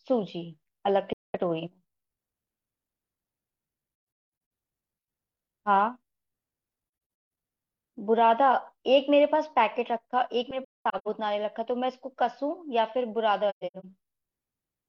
सूजी अलग कटोरी में हाँ बुरादा एक मेरे पास पैकेट रखा एक मेरे पास साबुत नारियल रखा तो मैं इसको कसूं या फिर बुरादा ले लूं